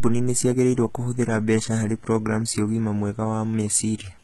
Kambuni nĩ ciagĩrĩirũo kũhũthĩra mbeca harĩ programu cia ũgima mwega wa meciria